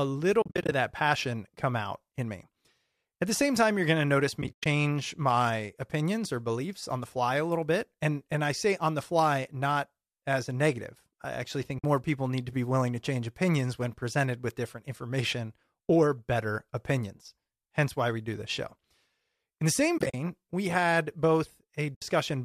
little bit of that passion come out in me. At the same time, you're going to notice me change my opinions or beliefs on the fly a little bit. And, and I say on the fly, not as a negative. I actually think more people need to be willing to change opinions when presented with different information or better opinions. Hence why we do this show. In the same vein, we had both a discussion